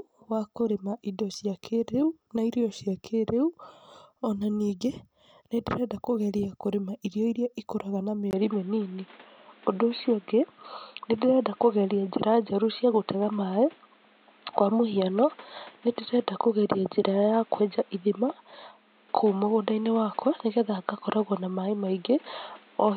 wa kũrĩma indo cia kĩrĩu na irio cia kĩrĩu, ona ningĩ nĩndĩrenda kũgeria kũrima irio iria ikũraga na mĩeri mĩnini. Ũndũ ũcio ũngĩ, nĩndĩrenda kũgeria njĩra njerũ cia gũtega maĩ, kwa mũhiano, nĩndĩrenda kũgeria njĩra ya kwenja ithima kũu mũgũnda-inĩ wakwa, nĩgetha ngakoragwo na maĩ maingĩ o